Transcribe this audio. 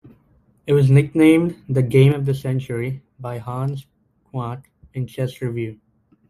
It was nicknamed "The Game of the Century" by Hans Kmoch in "Chess Review".